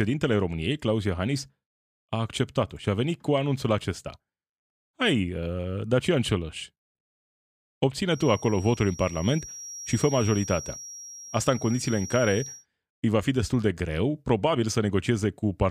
președintele României, Claus Iohannis, a acceptat-o și a venit cu anunțul acesta. Hai, uh, Dacian Cioloș, obține tu acolo votul în Parlament și fă majoritatea. Asta în condițiile în care îi va fi destul de greu, probabil să negocieze cu